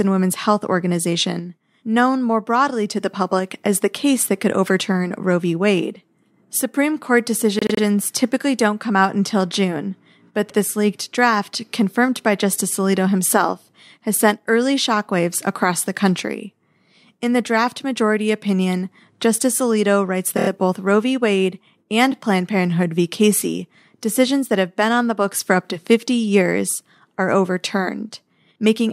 Women's Health Organization, known more broadly to the public as the case that could overturn Roe v. Wade. Supreme Court decisions typically don't come out until June, but this leaked draft, confirmed by Justice Alito himself, has sent early shockwaves across the country. In the draft majority opinion, Justice Alito writes that both Roe v. Wade and Planned Parenthood v. Casey, decisions that have been on the books for up to 50 years, are overturned, making